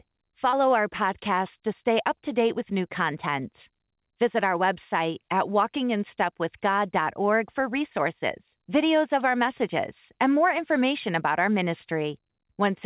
Follow our podcast to stay up to date with new content. Visit our website at walkinginstepwithgod.org for resources, videos of our messages, and more information about our ministry. Once